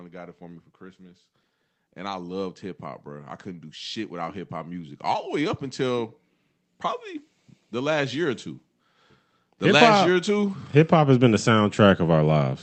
got it for me for Christmas. And I loved hip hop, bro. I couldn't do shit without hip hop music all the way up until probably the last year or two the hip-hop, last year or two. Hip hop has been the soundtrack of our lives. Yeah.